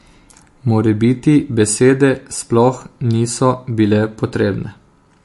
Morebiti besede sploh niso bile potrebne.